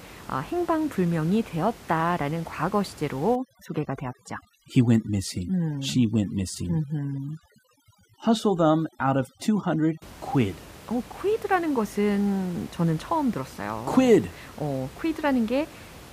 어, 행방불명이 되었다라는 과거 시제로 소개가 되었죠. He went missing. 음. She went missing. 음흠. Hustle them out of 200 quid. 어, quid라는 것은 저는 처음 들었어요. quid. 어, quid라는 게